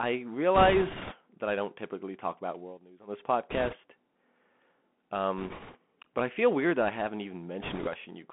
I realize that I don't typically talk about world news on this podcast. Um, but I feel weird that I haven't even mentioned Russian